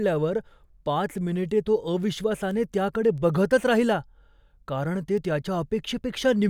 पाच मिनिटे तो अविश्वासाने त्याकडे बघतच राहिला, कारण ते त्याच्या अपेक्षेपेक्षा